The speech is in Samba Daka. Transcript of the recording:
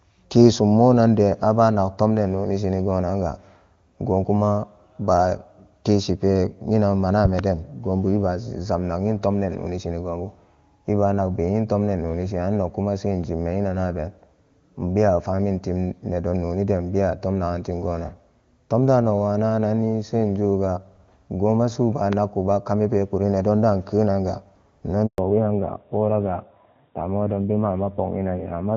tesummonande abanag tomden nonishina gonanga gonkuma ba-teshipe inan manameden gonbu iba za-zam tang intomden nonishini gobu ebanagbe intomden nonishi annog kuma sai injeme inanaben inbewa fumintim nedonnoniden inbewa tom nagan timgonan tomda nogwanaga nanni sai inzuguga goma suba nagku bakamipekuri nedonda inkenanga innoto weyariga woraga damuwa don be mama pog enanani amma